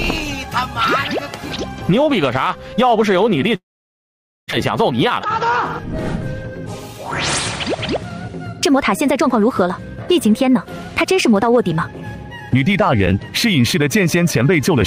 你他妈！你个牛逼个啥？要不是有女帝真想揍你丫的！打他！这魔塔现在状况如何了？厉惊天呢？他真是魔道卧底吗？女帝大人，是隐世的剑仙前辈救了